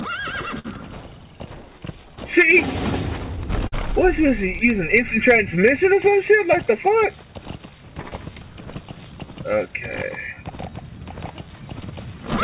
See? What's he using instant transmission or some shit? Like the fuck? Okay.